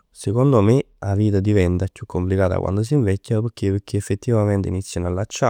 sicond me 'a diventa chiù complicata quando si invecchia, pecchè? Pecchè effettivamente iniziano l'acciacchi.